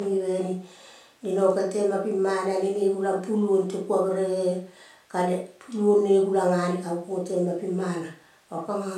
mebe ne. Ne nokel tema pimana ane ne gulang puluong. Te kua bere kale. Puluong ne gulang ngane kango kuongo tema pimora oro ka